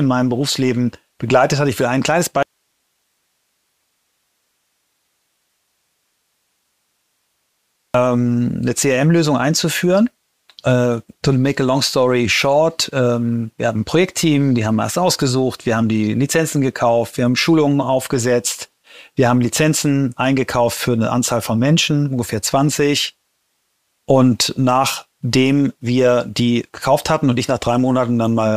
in meinem Berufsleben begleitet hat. Ich will ein kleines Beispiel ähm, eine CRM-Lösung einzuführen. Äh, to make a long story short, ähm, wir haben ein Projektteam, die haben das ausgesucht, wir haben die Lizenzen gekauft, wir haben Schulungen aufgesetzt, wir haben Lizenzen eingekauft für eine Anzahl von Menschen, ungefähr 20. Und nach dem wir die gekauft hatten und ich nach drei Monaten dann mal